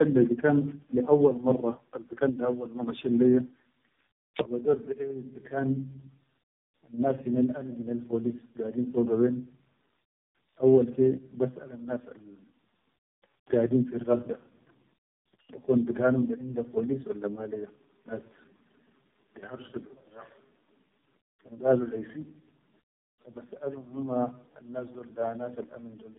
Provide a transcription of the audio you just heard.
le bikan le auwalmarra al bikan auwal ma mashet leyya haw bador baʼerif bikan anas hinel amil hinel folis gadin foga yen auwal ke basʼalalan al gadin fi rafda bikon bika num da inda police wa ma leyya, nas bihafsudu al-raf, kan galo leyyi fi, ha basʼalum humma anas dol da nasal amil dol da